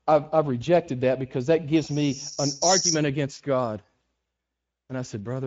I've, I've rejected that because that gives me an argument against God. And I said, Brother,